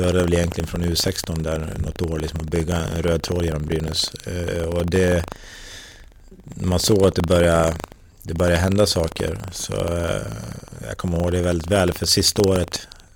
började väl egentligen från U16 där något år, liksom, att bygga en röd tråd genom Brynäs. Eh, och det, man såg att det började, det började hända saker. Så eh, jag kommer ihåg det väldigt väl, för sista året,